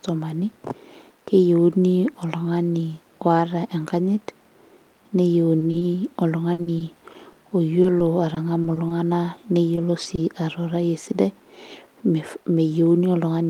orkastomani keyieuni oltung'ani oata enkanyit neyieni oltung'ani oyiolo atang'amu iltung'ana neyiolo sii atuutai esidai mif meyieuni oltung'ani